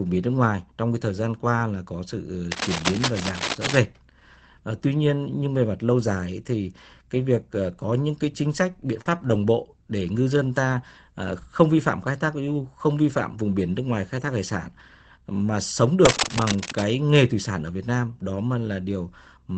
vùng biển nước ngoài trong cái thời gian qua là có sự ờ, chuyển biến và giảm rõ rệt. À, tuy nhiên nhưng về mặt lâu dài thì cái việc có những cái chính sách biện pháp đồng bộ để ngư dân ta không vi phạm khai thác EU, không vi phạm vùng biển nước ngoài khai thác hải sản mà sống được bằng cái nghề thủy sản ở Việt Nam đó mà là điều